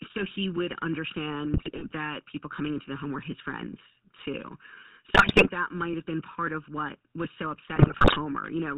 so he would understand that people coming into the home were his friends too. So I think that might have been part of what was so upsetting for Homer. You know,